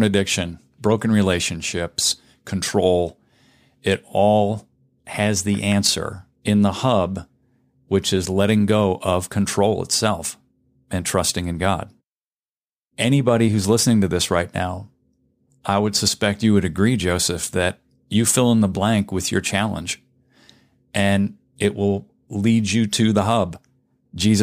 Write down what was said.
addiction, broken relationships, control, it all has the answer in the hub, which is letting go of control itself and trusting in God. Anybody who's listening to this right now, I would suspect you would agree, Joseph, that you fill in the blank with your challenge and it will leads you to the hub, Jesus